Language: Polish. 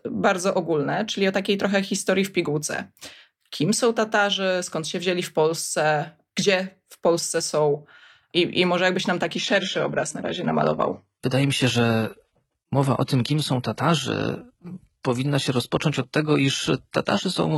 bardzo ogólne, czyli o takiej trochę historii w pigułce kim są Tatarzy, skąd się wzięli w Polsce, gdzie w Polsce są. I, I może jakbyś nam taki szerszy obraz na razie namalował. Wydaje mi się, że mowa o tym, kim są Tatarzy, powinna się rozpocząć od tego, iż Tatarzy są